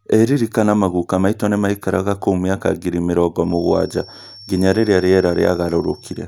irĩrĩkana maguka maitũ nĩmaikaraga kũu mĩaka ngiri mĩrongo mũgwanja nginya rĩrĩa rĩera rĩagarũrũkire